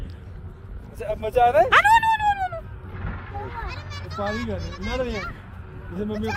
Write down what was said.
अच्छा, अब मजा आ रहा है नो नो नो नो पानी कर ना मम्मी